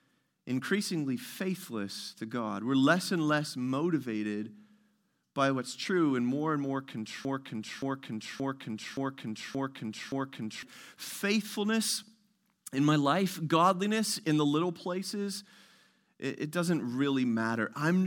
increasingly faithless to God. We're less and less motivated by what's true and more and more controlled faithfulness in my life, godliness in the little places, it, it doesn't really matter. I'm